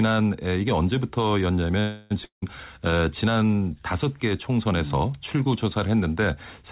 지난 이게 언제부터였냐면 지금 지난 다섯 개 총선에서 음. 출구 조사를 했는데